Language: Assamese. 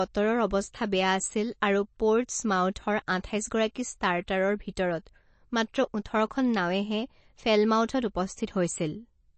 বতৰৰ অৱস্থা বেয়া আছিল আৰু পৰ্টছমাউথৰ আঠাইছ গৰাকী ষ্টাৰ্টাৰৰ ভিতৰত মাত্ৰ ওঠৰখন নাৱেহে ফেলমাউথত উপস্থিত হৈছিল।